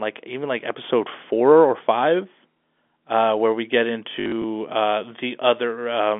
like even like episode four or five, uh, where we get into uh, the other um,